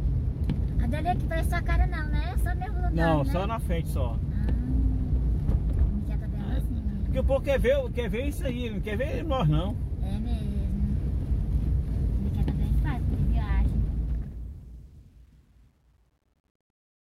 A dali aqui que parece sua cara não, né? Só mesmo no Não, né? só né? na frente só. Ah, tá ah, assim, Porque o povo quer ver, quer ver isso aí, não quer ver nós não.